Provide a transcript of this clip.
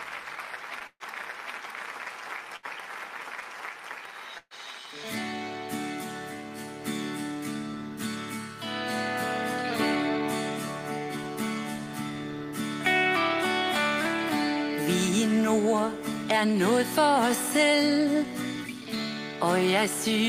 Vi i Nord er noget for os selv og jeg